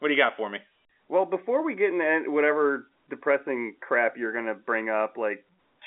What do you got for me? Well, before we get into whatever depressing crap you're going to bring up, like